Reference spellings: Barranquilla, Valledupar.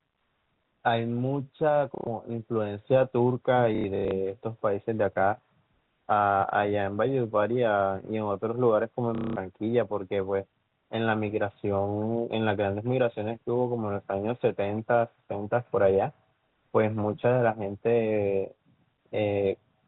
hay mucha como influencia turca y de estos países de acá a- allá en Valledupar y, a- y en otros lugares como en Barranquilla, porque pues en la migración, en las grandes migraciones que hubo como en los años 70 60 por allá, pues mucha de la gente eh,